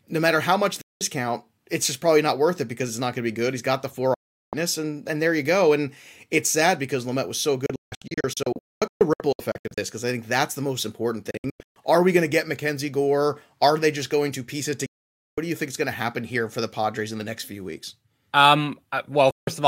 no matter how much discount, it's just probably not worth it because it's not going to be good. He's got the forearm tightness, and and there you go. And it's sad because Lamet was so good last year. So what's the ripple effect of this? Because I think that's the most important thing. Are we going to get Mackenzie Gore? Are they just going to piece it do you think is going to happen here for the Padres in the next few weeks? Um, uh, well, first of